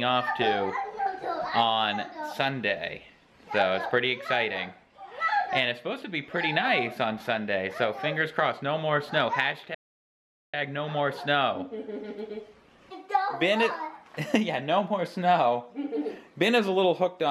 off to on Sunday. So it's pretty exciting. And it's supposed to be pretty nice on Sunday, so fingers crossed, no more snow. Hashtag no more snow. Bin, yeah, no more snow. bin is a little hooked